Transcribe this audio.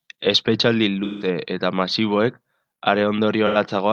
Espetxealdi eta masiboek are ondorio latzagoak